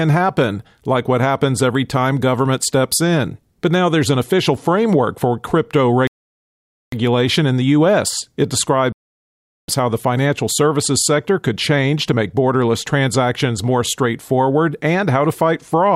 happen, like what happens every time government steps in. But now there's an official framework for crypto regulation in the U.S. It describes how the financial services sector could change to make borderless transactions more straightforward and how to fight fraud.